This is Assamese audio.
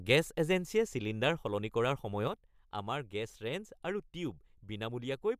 গেছ এজেন্সীয়ে চিলিণ্ডাৰ সলনি কৰাৰ সময়ত আমাৰ গেছ ৰেঞ্জ আৰু টিউব বিনামূলীয়াকৈ